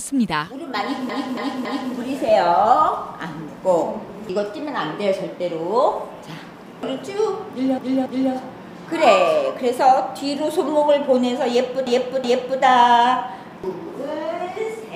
없었습니다 무릎 많이 구부리세요 안고 이거 뛰면 안 돼요 절대로 쭉 늘려서 그래 그래서 뒤로 손목을 보내서 예쁘다